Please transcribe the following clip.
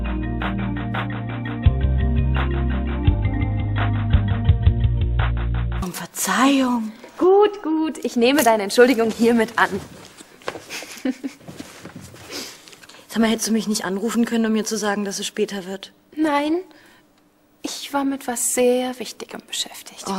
Verzeihung. Gut, gut. Ich nehme deine Entschuldigung hiermit an. Sag mal, hättest du mich nicht anrufen können, um mir zu sagen, dass es später wird? Nein. Ich war mit was sehr Wichtigem beschäftigt.